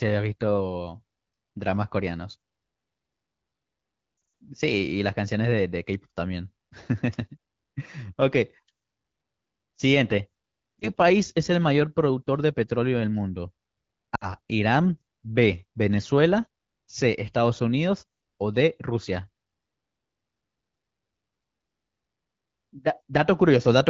si habías visto dramas coreanos. Sí, y las canciones de, de K-pop también. Ok, Siguiente. país es el mayor productor de petróleo del mundo? A. Irán. B. Venezuela. C. Estados Unidos. O D. Rusia. Da- dato curioso, dato